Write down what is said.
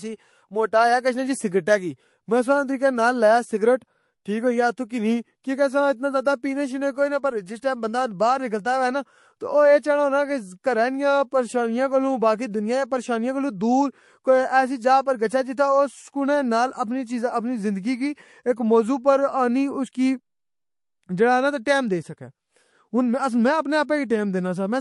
موٹا ہے کشنی جی سگرٹہ کی۔ میں سوہنے طریقے نال لایا سگرٹ ٹھیک ہوئی گیا اتھوں گھینی کیونکہ اساں اتنا زیادہ پینے شینے کوئی نہ پرجس ٹیم بندہ باہر نکلتا ہوے نا تو او اے چاہناں اوناں کہ گھرے نیاں پریشانیاں کولوں باقی دنیا نی پریشانیاں کولوں دور کوئی ایسی جا پر گچھے جیتھا او سکونے نال اپنی چیزہ اپنی زندگی کی ایک موضوع پر آنی اس کی جیڑا ہے نہ ٹائم دے سکے۔ میں اپنے آپے کی ٹائم دینا سا، میں